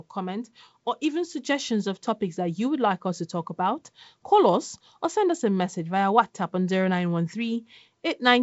comments, or even suggestions of topics that you would like us to talk about, call us or send us a message via WhatsApp on 0913 Eight nine